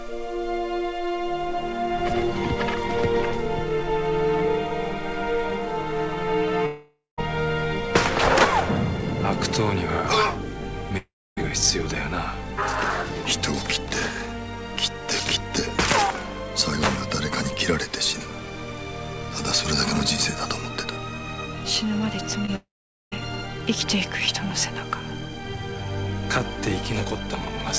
には目必要だよな人を切って切って切って最後には誰かに切られて死ぬただそれだけの人生だと思ってた死ぬまで罪生きていく人の背中勝って生き残った者が